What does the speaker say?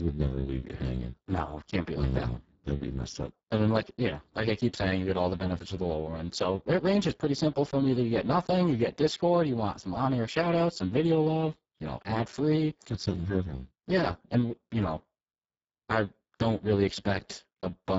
would never leave you hanging. no, can't be like no, that. no. That'd be messed up. And then, like, yeah, like I keep saying, you get all the benefits of the lower end. So it ranges pretty simple from either you get nothing, you get Discord, you want some on air shout outs, some video love, you know, ad free. Got something for everyone. Yeah. And, you know, I don't really expect a bunch